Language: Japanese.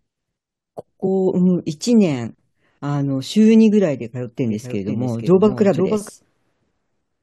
ここ、うん、1年、あの週2ぐらいで通ってるんですけれども、乗馬クラブです。